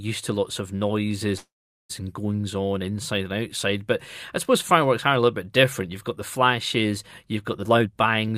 used to lots of noises and goings on inside and outside. But I suppose fireworks are a little bit different. You've got the flashes, you've got the loud bangs,